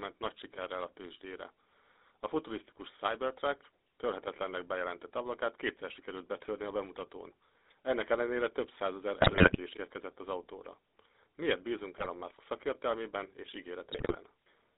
ment nagy sikerrel a tőzsdére. A futurisztikus Cybertruck törhetetlennek bejelentett ablakát kétszer sikerült betörni a bemutatón. Ennek ellenére több százezer előjegyzés érkezett az autóra. Miért bízunk el a Musk szakértelmében és ígéreteiben?